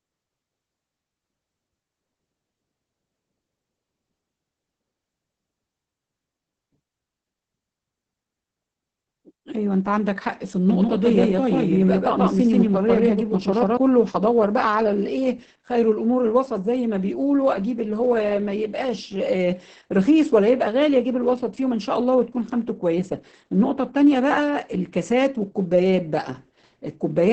ايوه انت عندك حق في النقطه دي طيب يبقى طقم الصيني مضطر اجيبه اتنشرات كله وهدور بقى على الايه خير الامور الوسط زي ما بيقولوا اجيب اللي هو ما يبقاش آه، رخيص ولا يبقى غالي اجيب الوسط فيهم ان شاء الله وتكون خامته كويسه النقطه التانيه بقى الكاسات والكوبايات بقى الكوبايات